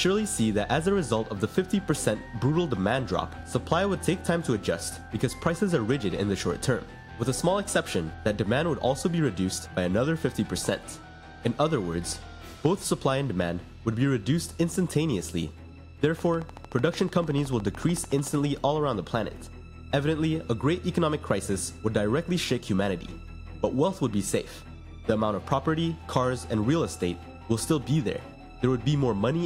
surely see that as a result of the 50% brutal demand drop, supply would take time to adjust because prices are rigid in the short term, with a small exception that demand would also be reduced by another 50%. In other words, both supply and demand would be reduced instantaneously. Therefore, production companies will decrease instantly all around the planet. Evidently, a great economic crisis would directly shake humanity, but wealth would be safe. The amount of property, cars, and real estate will still be there, there would be more money